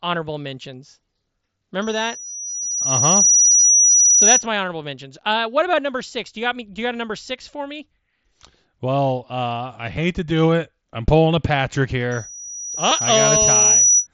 honorable mentions. Remember that? Uh huh. So that's my honorable mentions. Uh, what about number six? Do you got me? Do you got a number six for me? Well, uh, I hate to do it. I'm pulling a Patrick here. Uh-oh. I got a tie.